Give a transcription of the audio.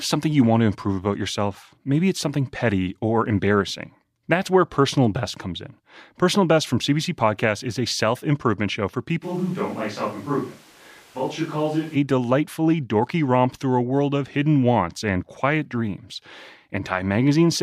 something you want to improve about yourself? Maybe it's something petty or embarrassing. That's where Personal Best comes in. Personal Best from CBC Podcast is a self improvement show for people who don't like self improvement. Vulture calls it a delightfully dorky romp through a world of hidden wants and quiet dreams. And Time Magazine